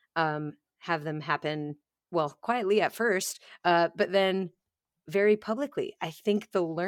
um, have them happen well quietly at first uh, but then very publicly i think the